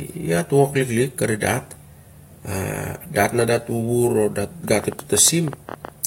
wek lik lak- kari dat. Dat warai